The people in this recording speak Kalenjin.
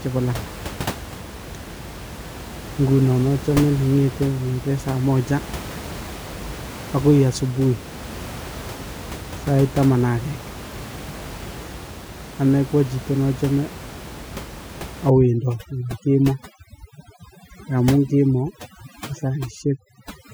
chebo lang'at. Ngunon achame neng'etei kong'etei saa moja agoi asubuhi sait taman agenge. Ane kwochito nochame awendot eng' kemoo, amu kemoo ko saishek